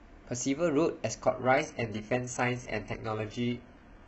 Percival Road Ascot Rise and Defence Science and Technology